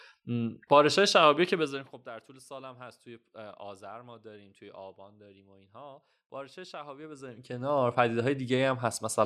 پارش های شهابی که بذاریم خب در طول سالم هست توی آذر ما داریم توی آبان داریم و اینها بارش شهابی بذاریم کنار پدیده های دیگه هم هست